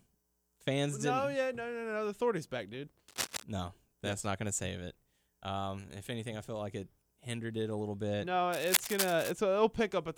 Fans did No, yeah, no, no, no. The authorities back, dude. No, that's not going to save it. Um, if anything, I feel like it hindered it a little bit. No, it's gonna. It's it'll pick up at